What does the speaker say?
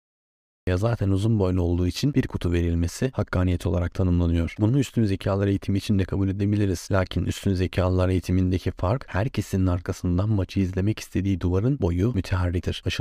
ve boyluya zaten uzun boylu olduğu için bir kutu verilmesi hakkaniyet olarak tanımlanıyor. Bunu üstün zekalar eğitimi için de kabul edebiliriz. Lakin üstün zekalar eğitimindeki fark herkesin arkasından maçı izlemek istediği duvarın boyu müteharriktir.